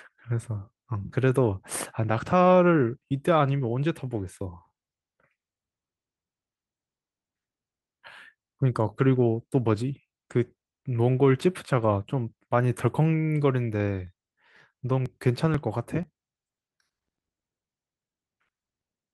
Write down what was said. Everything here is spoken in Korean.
그래서, 음, 그래도, 아, 낙타를 이때 아니면 언제 타보겠어. 그러니까, 그리고 또 뭐지? 그 몽골 찌푸차가 좀 많이 덜컹거린데 넌 괜찮을 것 같아?